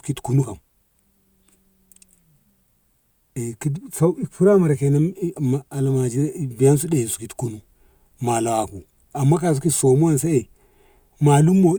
ki kunu eh sau i ki firamare kenan almajire biyen su eh kiti kunu malawaku amma kauso so mu wanse malum maɗi